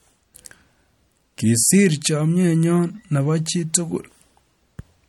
Kisiir chamnyen nyoo nebo chii tugul